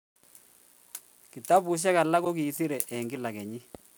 kitabushek alak ko kisirei eng kila kenyit